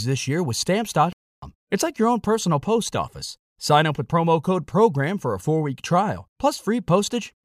this year with Stamps.com. It's like your own personal post office. Sign up with promo code PROGRAM for a four week trial, plus free postage